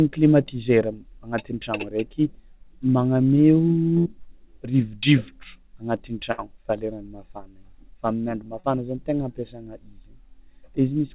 climatiseur am- agnatin'ny tragno araiky magnameo rivodrivotro agnatin'ny tragno fa leran'ny mafana igny fa amin'ny andro mafana zany tegna ampiasana izy de izy misy